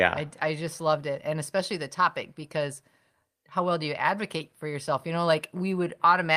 Yeah. I, I just loved it. And especially the topic because how well do you advocate for yourself? You know, like we would automatically